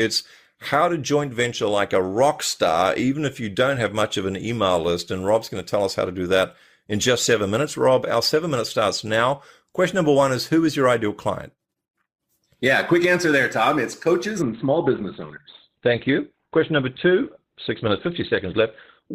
It's how to joint venture like a rock star, even if you don't have much of an email list. And Rob's going to tell us how to do that in just seven minutes. Rob, our seven minutes starts now. Question number one is Who is your ideal client? Yeah, quick answer there, Tom. It's coaches and small business owners. Thank you. Question number two, six minutes, 50 seconds left.